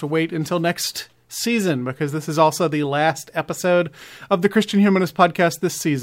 to wait until next season because this is also the last episode of the Christian Humanist Podcast this season.